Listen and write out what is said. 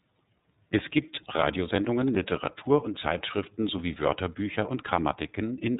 Es gibt Radiosendungen, Literatur und Zeitschriften sowie Wörterbücher und Grammatiken in